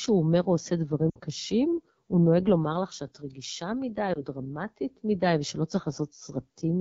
כשהוא אומר או עושה דברים קשים, הוא נוהג לומר לך שאת רגישה מדי דרמטית מדי ושלא צריך לעשות סרטים